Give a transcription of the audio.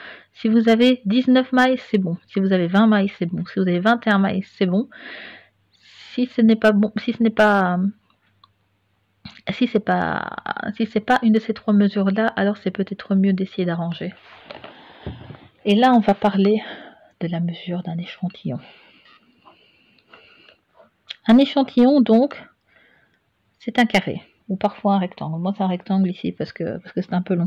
si vous avez 19 mailles, c'est bon. Si vous avez 20 mailles, c'est bon. Si vous avez 21 mailles, c'est bon. Si ce n'est pas bon, si ce n'est pas si c'est pas si c'est pas une de ces trois mesures là, alors c'est peut-être mieux d'essayer d'arranger. Et là, on va parler de la mesure d'un échantillon. Un échantillon, donc, c'est un carré, ou parfois un rectangle. Moi, c'est un rectangle ici, parce que c'est parce que un peu long.